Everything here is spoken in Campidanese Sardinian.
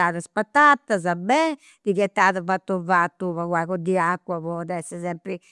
is patatas beni, ddi ghetat fatu vatu pagu pagu di acua po dd'essi sempri